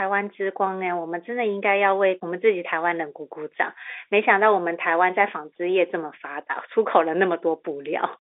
湾之光呢！我们真的应该要为我们自己台湾人鼓鼓掌。没想到我们台湾在纺织业这么发达，出口了那么多布料，